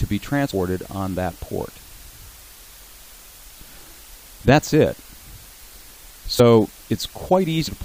to be transported on that port. That's it. So it's quite easy